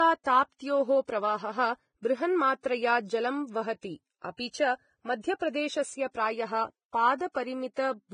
ताप्त्योः प्रवाहः बृहन्मात्रया जलं वहति अपि च मध्यप्रदेशस्य प्रायः पादपरिमितभूभागस्य